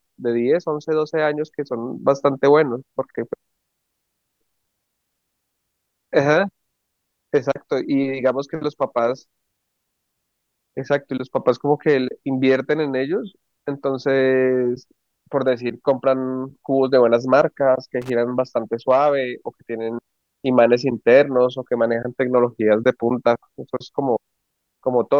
de diez once 12 años que son bastante buenos, porque, ajá, exacto, y digamos que los papás, exacto, y los papás como que le invierten en ellos, entonces, por decir, compran cubos de buenas marcas que giran bastante suave o que tienen imanes internos o que manejan tecnologías de punta, eso es como como todo,